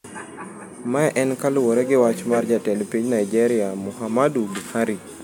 Mae en kaluwore gi wach mar Jatend Piny Naijeria Muhammadu Buhari.